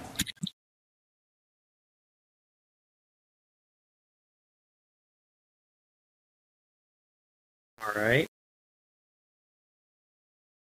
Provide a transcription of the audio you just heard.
All right.